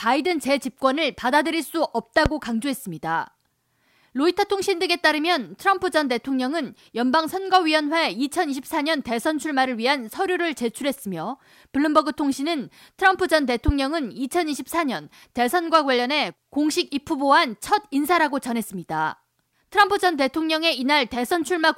바이든 재집권을 받아들일 수 없다고 강조했습니다. 로이터 통신 등에 따르면 트럼프 전 대통령은 연방선거위원회 2024년 대선 출마를 위한 서류를 제출했으며 블룸버그 통신은 트럼프 전 대통령은 2024년 대선과 관련해 공식 입후보한 첫 인사라고 전했습니다. 트럼프 전 대통령의 이날 대선 출마